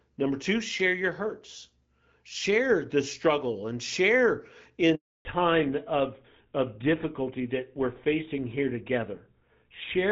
Number two, share your hurts. Share the struggle and share in time of of difficulty that we're facing here together. Share